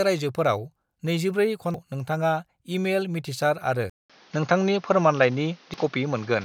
रायजोफोराव 24 नोंथाङा ई-मेल मिथिसार आरो नोंथांनि फोरमानलाइनि कपि मोनगोन।